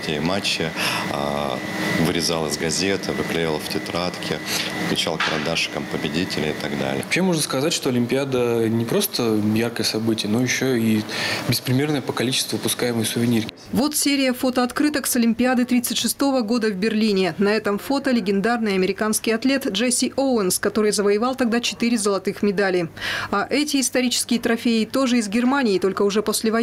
и матчи, а, вырезал из газеты, выклеивал в тетрадке отмечал карандашиком победителей и так далее. Вообще можно сказать, что Олимпиада не просто яркое событие, но еще и беспримерное по количеству выпускаемых сувенирки. Вот серия фотооткрыток с Олимпиады 36 -го года в Берлине. На этом фото легендарный американский атлет Джесси Оуэнс, который завоевал тогда 4 золотых медали. А эти исторические трофеи тоже из Германии, только уже